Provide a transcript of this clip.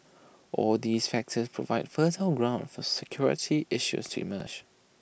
all these factors provide fertile ground for security issues to emerge